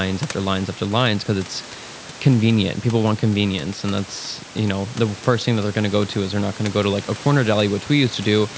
after lines after lines because it's convenient. People want convenience, and that's you know the first thing that they're going to go to is they're not going to go to like a corner deli, which we used to do,